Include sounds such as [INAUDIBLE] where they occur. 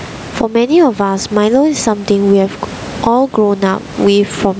for many of us Milo is something we have [NOISE] all grown up with from